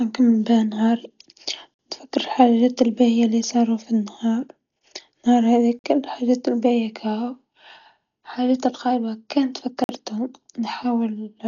نكمل بيها نهاري نتفكر حاجات الباهيا لصارو في النهار، نهار هاذيك كانو حاجات الباهيا كاو، حاجات الخايبا كان تفكرتهم نحاول